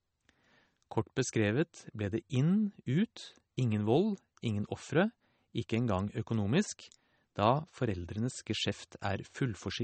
Kort beskrevet ble det inn, ut, ingen vold, ingen ofre, ikke engang økonomisk, da foreldrenes geskjeft er fullforsikret.